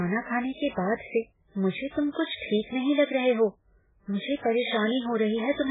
खाना खाने के बाद से मुझे तुम कुछ ठीक नहीं लग रहे हो। मुझे परेशानी हो रही है तुम्हें